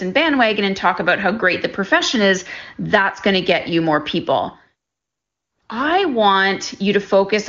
bandwagon and talk about how great the profession is that's going to get you more people i want you to focus